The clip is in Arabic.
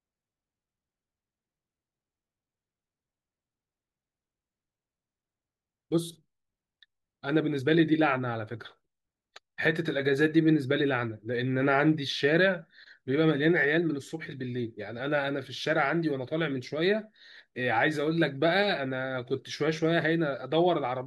بص انا بالنسبه لي دي لعنه على فكره حته الاجازات دي بالنسبه لي لعنه لان انا عندي الشارع بيبقى مليان عيال من الصبح بالليل يعني انا انا في الشارع عندي وانا طالع من شويه إيه، عايز اقول لك بقى انا كنت شويه شويه هنا ادور